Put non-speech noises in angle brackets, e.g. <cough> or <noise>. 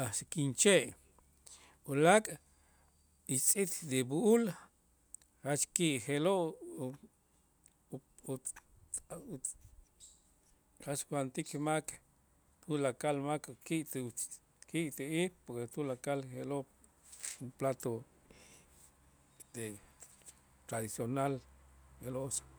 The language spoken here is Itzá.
a' sikinche' ulaak' ixtz'iit de b'u'ul jach ki' je'lo' <unintelligible> b'a'ax kujantik mak tulakal mak ki' <unintelligible> ki' ti'ij porque tulakal je'lo' plato de tradicional de los